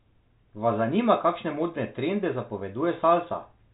Vas zanima, kakšne modne trende zapoveduje salsa?